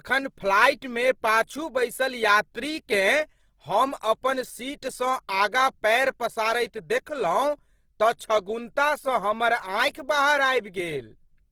जखन फ्लाइटमे पाछू बैसल यात्रीकेँ हम अपन सीटसँ आगाँ पैर पसारैत देखलहुँ तऽ छगुन्तासँ हमर आँखि बाहर आबि गेल।